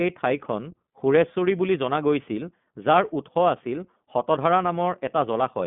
এই ঠাইখন সুৰেশ্বৰী বুলি জনা গৈছিল, যাৰ উৎস আছিল শতধাৰা নামৰ এটা জলাশয়।